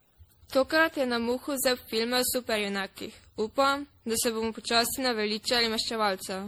Tokrat je na muho vzel filme o superjunakih: "Upam, da se bomo počasi naveličali Maščevalcev.